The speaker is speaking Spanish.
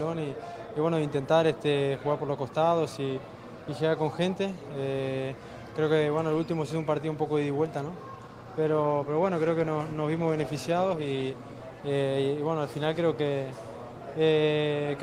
balón y, bueno, intentar este, jugar por los costados y, llegar con gente. Eh, creo que bueno, el último ha sido un partido un poco de ida y vuelta, Pero, pero bueno, creo que nos, vimos beneficiados eh, y, bueno, al final creo eh, que,